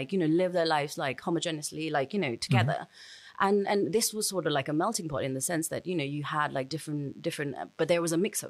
you know live their lives like homogeneously, like you know mm-hmm. together. Mm-hmm and and this was sort of like a melting pot in the sense that you know you had like different different uh, but there was a mix of